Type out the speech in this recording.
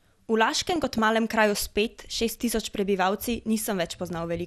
V Laškem kot malem kraju s pet, šest tisoč prebivalci nisem več poznal